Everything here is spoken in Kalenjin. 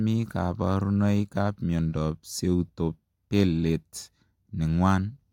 mi kabaruboik ap miondoop seutopelate nengwan ?